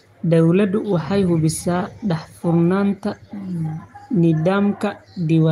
Dawladdu waxay hubisaa daahfurnaanta nidaamka